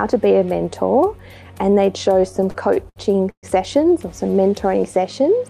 to be a mentor, and they'd show some coaching sessions or some mentoring sessions,